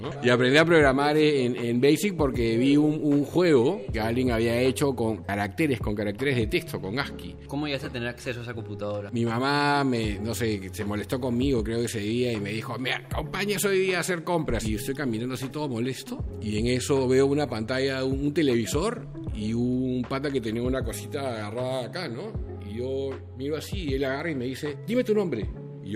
¿no? Y aprendí a programar en, Basic porque vi un, juego que alguien había hecho con caracteres, con caracteres de texto, con ASCII. ¿Cómo ibas a tener acceso a esa computadora? Mi mamá me, no sé, se molestó conmigo creo ese día y me dijo, me acompañas hoy día a hacer compras. Y estoy caminando así todo molesto y en eso veo una pantalla, un, un televisor y un pata que tenía una cosita agarrada acá, ¿no? Y yo miro así, y él agarra y me dice, dime tu nombre. Y